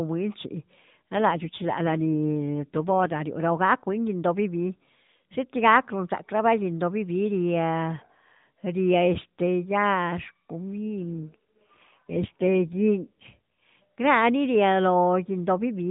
diraubuinchi alꞌachochelaꞌalani to boda rioraujuakui indoꞌo bibi zitejaꞌkx zako bado yinꞌdoꞌo bibiri yaa riaeste yaax, comin, este yinꞌ granilialow yinꞌdoꞌ bib'.